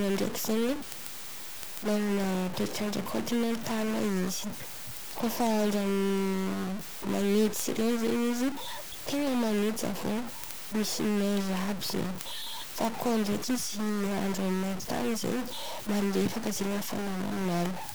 ndraiky zen̈y, manana toetrandra kôntinantala izy. Koa fa andran’ny man̈intsy ren̈y zen̈y izy ten̈a man̈intsy avô misy neizy àby zen̈y. Fa koa ndraiky izy andron’ny mai-tan̈y zen̈y, malefaka zen̈y hafanana aminan̈y.